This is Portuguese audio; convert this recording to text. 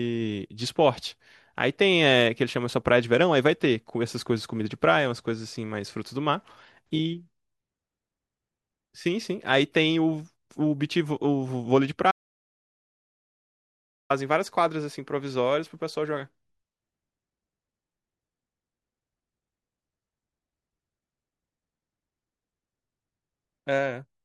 de esporte. Aí tem, é, que ele chama só praia de verão, aí vai ter com essas coisas, comida de praia, umas coisas assim, mais frutos do mar. E sim, sim. Aí tem o, o beach, vo- o vôlei de praia fazem várias quadras assim provisórias pro pessoal jogar. É,